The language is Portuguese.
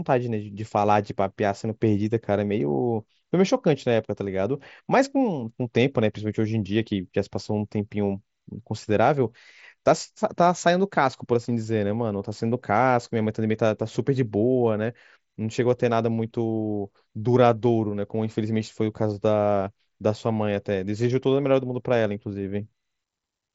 vontade, né, de de falar, de papear sendo perdida, cara, é meio. Foi meio chocante na época, tá ligado? Mas com, com o tempo, né, principalmente hoje em dia, que já se passou um tempinho considerável, tá, se- tá saindo casco, por assim dizer, né, mano? Tá saindo casco, minha mãe também tá, tá super de boa, né? Não chegou a ter nada muito duradouro, né, como infelizmente foi o caso da, da sua mãe até. Desejo toda a melhor do mundo pra ela, inclusive.